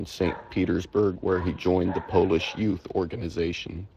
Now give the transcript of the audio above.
Saint Petersburg where he joined the Polish Youth Organization.